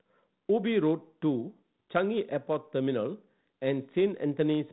Ubi Road Two Changi Airport Terminal and Saint Anthony's